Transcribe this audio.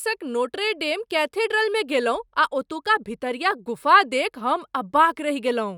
Notre Dame कैथेड्रलमे गेलहुँ आ ओतुका भितरिया गुफा देखि हम अवाक रहि गेलहुँ।